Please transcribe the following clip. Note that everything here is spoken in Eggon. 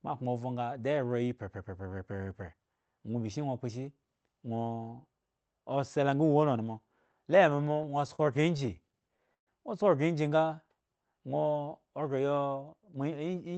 ma pkren ovro nga de ure ayi prepreprepre nwo bi shin nwo kposhi nwoo ose lo nga wu on unmo le mmo nwo sko gre ingine nwo sko gre ingine nga nwoo o gro yo